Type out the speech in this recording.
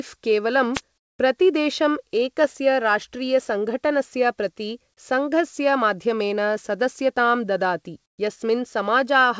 केवलं प्रतिदेशम् एकस्य राष्ट्रियसङ्घटनस्य प्रति सङ्घस्य माध्यमेन सदस्यतां ददाति यस्मिन् समाजाः